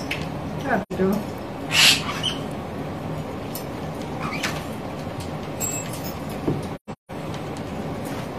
Drop door.